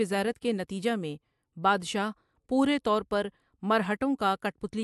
وزارت کے نتیجہ میں بادشاہ پورے طور پر مرہٹوں کا کٹ پتلی